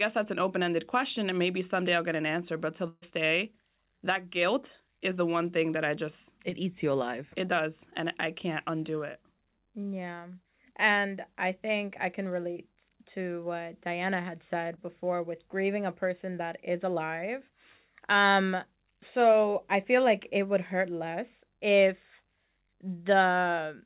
guess that's an open ended question, and maybe someday I'll get an answer. But to this day, that guilt is the one thing that I just. It eats you alive. It does. And I can't undo it. Yeah. And I think I can relate to what Diana had said before with grieving a person that is alive. Um, so I feel like it would hurt less if the